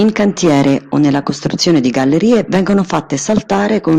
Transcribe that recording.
In cantiere o nella costruzione di gallerie vengono fatte saltare con